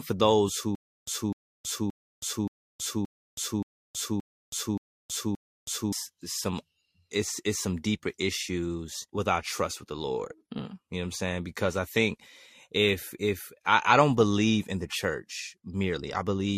for those who it's some it's it's some deeper issues with our trust with the Lord. Mm. You know what I'm saying? Because I think if if I, I don't believe in the church merely, I believe